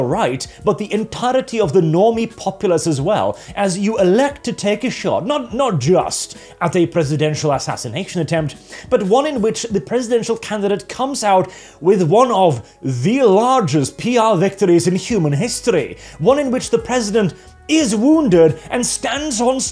right, but the entirety of the normie populace as well, as you elect to take a shot, not, not just at a presidential assassination attempt, but one in which the presidential candidate comes out with one of the largest PR victories in human history, one in which the president is wounded and stands on